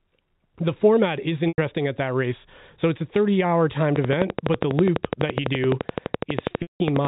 the format is interesting at that race. So it's a 30 hour timed event, but the loop that you do is 15